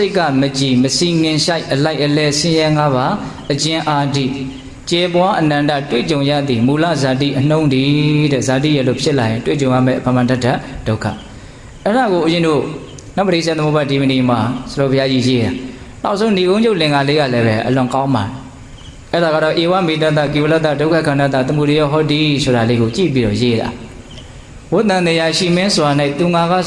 ိတ်ကမကြည်မစီငင်ဆိုင်အလိုက်အလဲဆင်းရဲငါးပါအကျဉ်အာတိကျေပွားအနန္တတွေ့ကြုံရသည့်မူလဇာတိအနှုံးတည်းတဲ့ဇာတိရဲ့လို့ဖြစ်လာရင်တွေ့ကြုံရမယ့်အမှန်တတ္ထဒုက္ခအဲ့ဒါကိုအရင်တို့နဗရိစ္ဆသမုပ္ပါဒီမဏီမှာဆရာဘုရားကြီးရေးတာနောက်ဆုံးဏိဂုံးကျုပ်လင်္ကာလေးကလည်းပဲအလွန်ကောင်းပါတယ်အဲ့ဒါကတော့ဧဝမေတ္တကိဝလတ္တဒုက္ခခန္ဓာတသမုဒယဟောတိဆိုတာလေးကိုကြည့်ပြီးတော့ရေးတာဝတ္တန်တရားရှိမင်းစွာ၌သူငါက